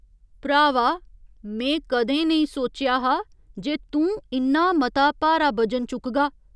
भ्रावा! में कदें नेईं सोचेआ हा जे तूं इन्ना मता भारा बजन चुकगा,